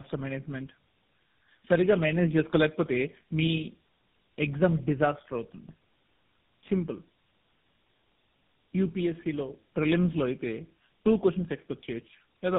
disaster management సరిగా manage చేసుకోలేకపోతే మీ ఎగ్జామ్ డిజాస్టర్ అవుతుంది సింపుల్ యూపీఎస్సీలో ప్రిలిమ్స్లో అయితే టూ క్వశ్చన్స్ ఎక్స్పెక్ట్ చేయొచ్చు లేదా